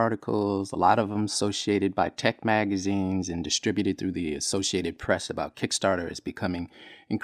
articles, a lot of them associated by tech magazines and distributed through the Associated Press about Kickstarter is becoming